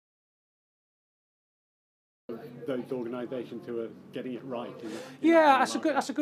of those organisations who are getting it right? In, in yeah, that's a good that's a